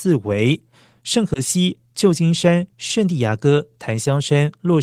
为：圣荷西、旧金山、圣地亚哥、檀香山、洛